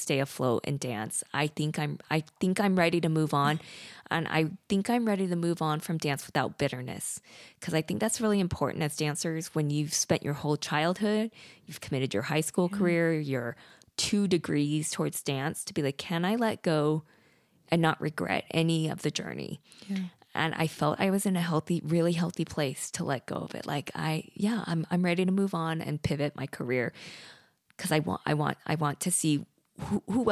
stay afloat and dance. I think I'm I think I'm ready to move on and I think I'm ready to move on from dance without bitterness cuz I think that's really important as dancers when you've spent your whole childhood, you've committed your high school mm-hmm. career, your 2 degrees towards dance to be like can I let go and not regret any of the journey. Yeah. And I felt I was in a healthy, really healthy place to let go of it. Like I, yeah, I'm I'm ready to move on and pivot my career because I want I want I want to see who, who